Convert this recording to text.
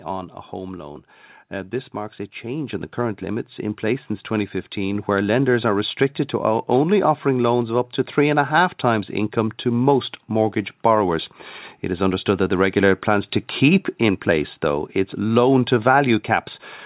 on a home loan. Uh, this marks a change in the current limits in place since 2015, where lenders are restricted to only offering loans of up to three and a half times income to most mortgage borrowers. It is understood that the regulator plans to keep in place, though, its loan to value caps,